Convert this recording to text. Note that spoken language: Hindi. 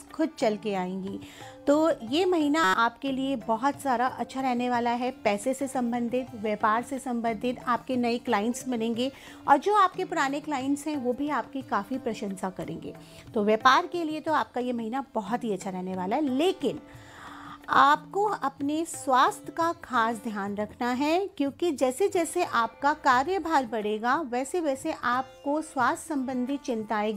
खुद चल के आएंगी तो ये महीना आपके लिए बहुत सारा अच्छा रहने वाला है पैसे से संबंधित व्यापार से संबंधित आपके नए क्लाइंट्स मिलेंगे और जो आपके पुराने क्लाइंट्स हैं वो भी आपकी काफ़ी प्रशंसा करेंगे तो व्यापार के लिए तो आपका ये महीना बहुत ही अच्छा रहने वाला है लेकिन आपको अपने स्वास्थ्य का खास ध्यान रखना है क्योंकि जैसे जैसे आपका कार्यभार बढ़ेगा वैसे वैसे आपको स्वास्थ्य संबंधी चिंताएं